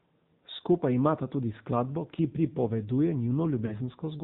Skupaj imata tudi skladbo, ki pripoveduje njuno ljubezensko